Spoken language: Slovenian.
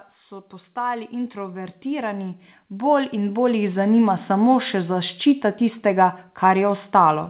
so postali introvertirani, bolj in bolj jih zanima samo še zaščita tistega, kar je ostalo.